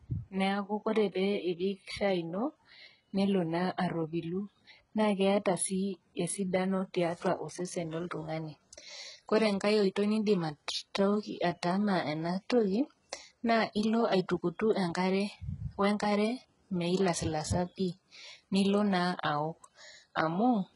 neaku ore pee ipik shaai ino nelo naa aropilu, naa keata sii esidano tiatua osesen loltung'ani. Kore enkai oitoi niindim atama ena toki, naa ilo aitukutu we enkare meilasilasa pii, nilo naa aok, amu